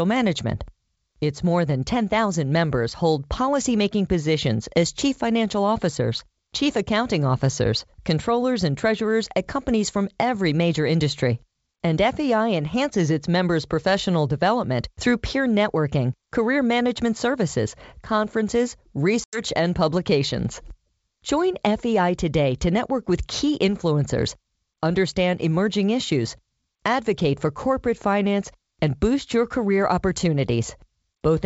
management. Its more than 10,000 members hold policy-making positions as chief financial officers, chief accounting officers, controllers, and treasurers at companies from every major industry. And FEI enhances its members' professional development through peer networking, career management services, conferences, research, and publications. Join FEI today to network with key influencers, understand emerging issues, advocate for corporate finance, and boost your career opportunities. Both